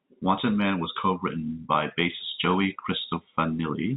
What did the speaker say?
"Wanted Man" was co-written by bassist Joey Cristofanilli,